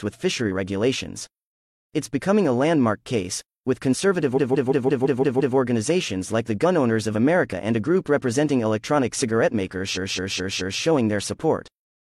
with fishery regulations. It's becoming a landmark case, with conservative organizations like the Gun Owners of America and a group representing electronic cigarette makers showing their support.